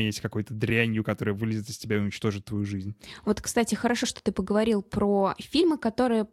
какой-то дрянью, которая вылезет из тебя и уничтожит твою жизнь. Вот, кстати, хорошо, что ты поговорил про фильмы, которые